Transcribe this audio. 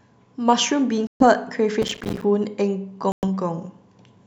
mushroom beancurd crayfish beehoon and Gong Gong